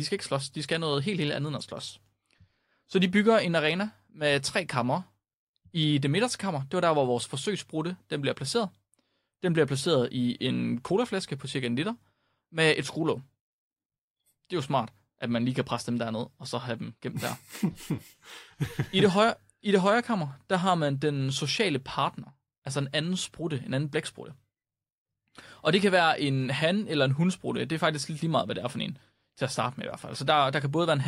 skal ikke slås. De skal noget helt, helt andet end at slås. Så de bygger en arena med tre kammer. I det midterste kammer, det var der, hvor vores forsøgsbrutte, den bliver placeret. Den bliver placeret i en colaflaske på cirka en liter med et skruelåg. Det er jo smart at man lige kan presse dem derned, og så have dem gemt der. I det højre, i det højre kammer, der har man den sociale partner, altså en anden sprutte, en anden blæksprutte. Og det kan være en han eller en hundsprutte. Det er faktisk lidt lige meget, hvad det er for en, til at starte med i hvert fald. Så der, der kan både være en